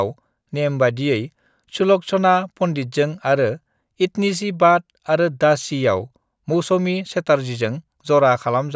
नेमबायदियै सुलक्षणा पंडितजों आरो """"इतनी सी बात"""" आरो """"दासी""""आव मौसमी चटर्जीजों जरा खालाम